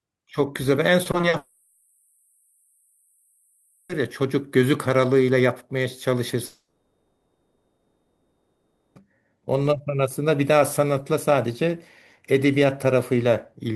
Çok güzel. En son yaptığım ya çocuk gözü karalığıyla yapmaya çalışırsın, Ondan sonrasında bir daha sanatla sadece edebiyat tarafıyla